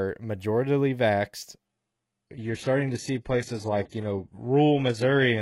majoritarily vaxxed. You're starting to see places like you know rural Missouri